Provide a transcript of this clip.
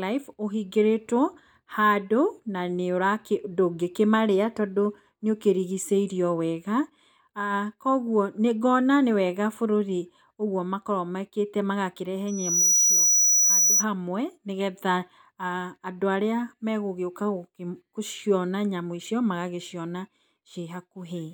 life ũhingĩrĩtwo handũ na ndũngĩkĩmarĩa tondũ nĩũkĩrigicĩirio wega . Kũoguo ngona nĩwega bũrũri ũguo makoragwo mekĩte magakĩrehe nyamũ icio handũ hamwe nĩgetha andũ aríĩ megũgiũka gũciona nyamũ icio magaciona ciĩ hakuhĩ.